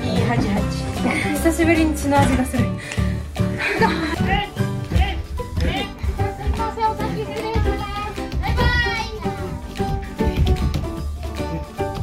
二八八。久しぶりに血の味がする